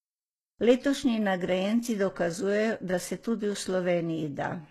Letošnji nagrajenci dokazujejo, da se tudi v Sloveniji da.